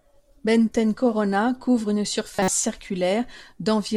Benten Corona couvre une surface circulaire d'environ